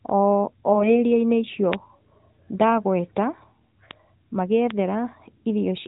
o ĩria-inĩ icio ndagweta magĩethera